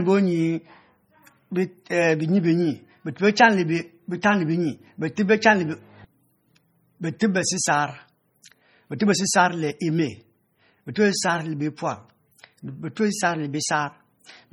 le onyi benyi benyi befeb besisar befeb besa a le em befeb bisisar le bipual befeb besisar le bisar